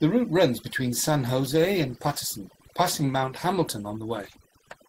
The route runs between San Jose and Patterson, passing Mount Hamilton on the way.